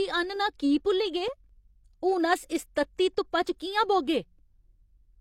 आह्नना की भुल्ली गे ? हून अस इस तत्ती धुप्पा च कि'यां बौह्गे?